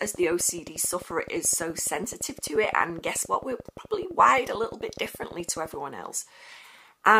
as the OCD sufferer is so sensitive to it, and guess what? We're probably wired a little bit differently to everyone else.